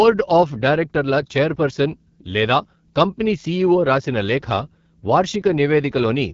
board of డైరెక్టర్ల chairperson లేదా company CEO రాసిన లేఖ వార్షిక నివేదికలోని